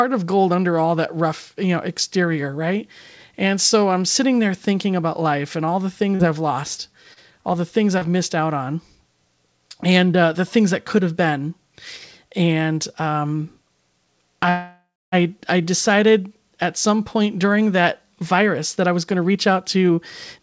of gold under all that rough, you know, exterior, right? And so I'm sitting there thinking about life and all the things I've lost, all the things I've missed out on, and uh, the things that could have been. And um, I I decided at some point during that virus that I was going to reach out to